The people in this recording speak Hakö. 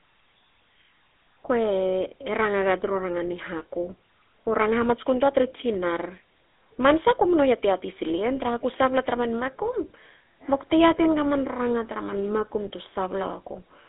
Kue ranga tru ranga ni haku. u ranga hamatskun toa tre tsinar. Mansa kumnu yat- yati sili yen traha ku sabla tra man makum bakte yate naga man ranga tra man makum tu sabla waku.